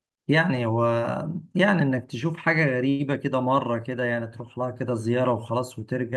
يعني هو يعني انك تشوف حاجة غريبة كده مرة كده يعني تروح لها كده زيارة وخلاص وترجع